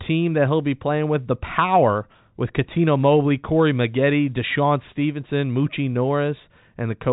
team that he'll be playing with the power with Cuttino Mobley, Corey Maggette, DeShawn Stevenson, Moochie Norris, and the coach